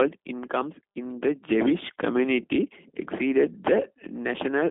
incomes in the Jewish community exceeded the national